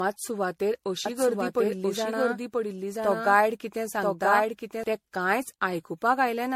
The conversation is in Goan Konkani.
सुवातेर अशी गर्दी पडिल्ली जाणा, तो गायड कितें सांगता तें कांयच आयकुपाक आयलें